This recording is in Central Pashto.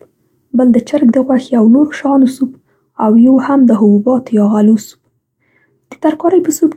بل د چرګ د غوښې او نورو شیانو سوپ او یو هم د حبوباتو یا غلو سوپ. د ترکارۍ په سوپ